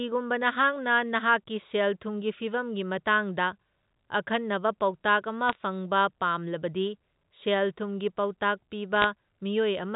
ꯀꯔꯤꯒꯨꯝꯕ ꯅꯍꯥꯛꯅ ꯅꯍꯥꯛꯀꯤ ꯁꯦꯜ ꯊꯨꯝꯒꯤ ꯐꯤꯚꯝꯒꯤ ꯃꯇꯥꯡꯗ ꯑꯈꯟꯅꯕ ꯄꯥꯎꯇꯥꯛ ꯑꯃ ꯐꯪꯕ ꯄꯥꯝꯂꯕꯗꯤ, ꯁꯦꯜ ꯊꯨꯝꯒꯤ ꯄꯥꯎꯇꯥꯛ ꯄꯤꯕ ꯃꯤꯑꯣꯏ